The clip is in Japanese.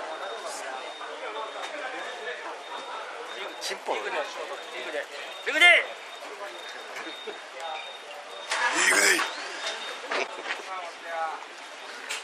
チンポリグリ